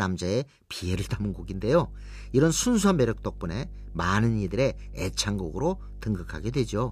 남자의 비애를 담은 곡인데요. 이런 순수한 매력 덕분에 많은 이들의 애창곡으로 등극하게 되죠.